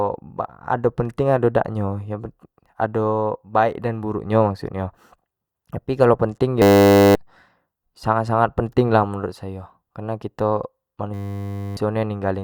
ado penting ado dak nyo, ado baek dan buruk nyo maksud nyo tapi kalau penting sangat sangat penting lah menurut sayo kareno kito manusio biso nianninggalin